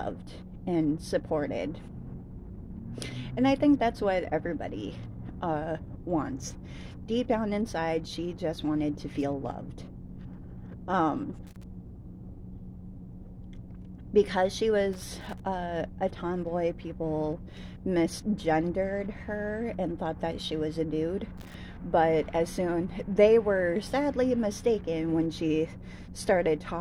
loved and supported. And I think that's what everybody uh, wants. Deep down inside, she just wanted to feel loved. Um, because she was uh, a tomboy, people misgendered her and thought that she was a dude, but as soon they were sadly mistaken when she started